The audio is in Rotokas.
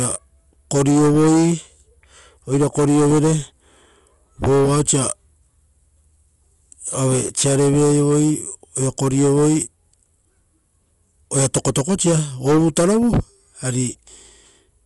oira koriovoi, oira kori overe vova osa ave sare vera iovoi, ora koriovoi, oira tokotokosa, ovutaro vu ari